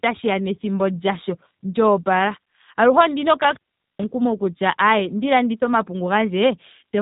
otashi ya nethimbo lyasho lyoopala. Aluhe ondina oku omukumo kutya ae nandi landitha omapungu gandje. tandi